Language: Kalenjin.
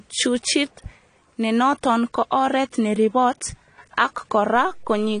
kokuchuchit nenoton ko oret neribot, ak kora